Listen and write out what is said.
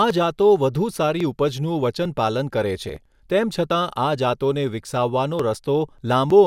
આ જાતો વધુ સારી ઉપજનું વચન પાલન કરે છે, તેમ છતાં આ જાતોને વિકાસાવવાનો રસ્તો લાંબો